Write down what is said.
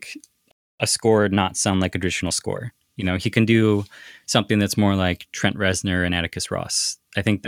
a score not sound like a traditional score. You know, he can do something that's more like Trent Reznor and Atticus Ross. I think that